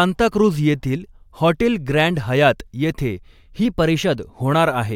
सांताक्रुझ येथील hotel Grand Hyatt येथे ही परिषद होणार आहे.